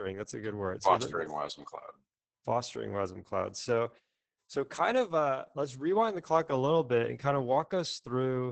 that's a good word. Fostering so the, WASM Cloud. Fostering WASM Cloud. So, so kind of uh, let's rewind the clock a little bit and kind of walk us through,